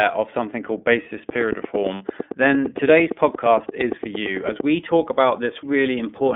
of something called basis period reform, then today's podcast is for you as we talk about this really important